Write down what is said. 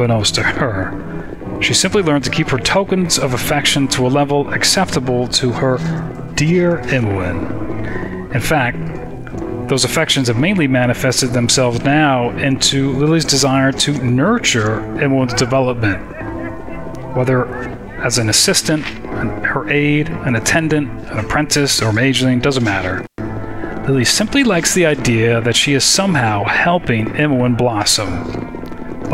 unbeknownst to her. She simply learned to keep her tokens of affection to a level acceptable to her dear Imoen. In fact, those affections have mainly manifested themselves now into Lilly's desire to nurture Imoen's development, whether as an assistant, her aide, an attendant, an apprentice, or mageling, doesn't matter. Lilly simply likes the idea that she is somehow helping Imoen blossom,